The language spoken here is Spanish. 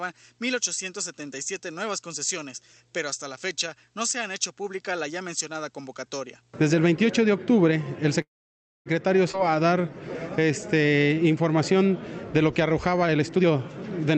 1.877 nuevas concesiones, pero hasta la fecha no se han hecho pública la ya mencionada convocatoria. Desde el 28 de octubre, el secretario salió a dar este, información de lo que arrojaba el estudio de